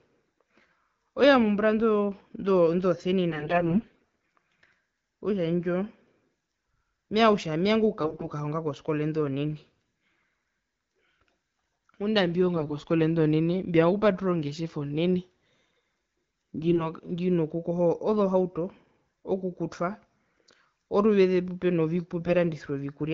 Okutja mozombura ndo indo zosenina ndano okutja indjo mevanga okukauta okuhonga kozoskole indo zonene ngunda mbihonga kozskole indo zonene mbivanga okupaturura ongetjeva onene ndjino ndjino kukoha ozohauto okukutwa oroveze pupeno vi puperandisiwa ovikurya